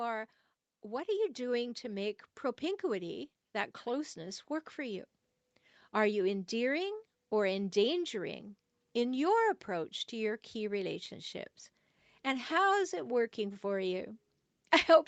are, what are you doing to make propinquity, that closeness, work for you? Are you endearing or endangering in your approach to your key relationships? And how is it working for you? I hope